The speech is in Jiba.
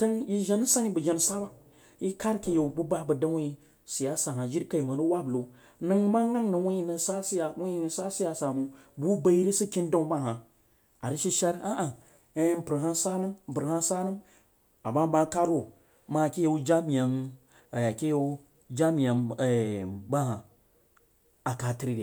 i jena nsuhni bag jena sahba i kad keyam bag dang wuisiyasa he jirikaimang rəg wub nju njan sang rag wui aŋng sa siyasa mang bu bai rag sid ken daun bah arav sheshar ahah mpar hah sunəm mpar hah sa nan a ma bag ma kad yake yam jirikiam ba hah a kad təri